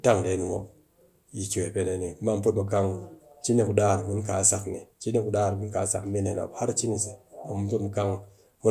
tang dee ni mop yi she pe dee ni, kuma mu put mu kang cini, ku daar, mun kaa sak ni, cini ku daar mun kaa sak mbi dee ni mop har cini se, mu ji mu kang mun